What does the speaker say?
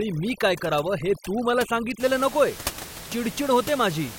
मी काय करावं हे तू मला सांगितलेलं नकोय. चिडचिड होते माझी.